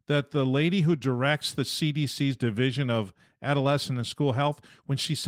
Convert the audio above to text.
that the lady who directs the CDC's Division of Adolescent and School Health, when she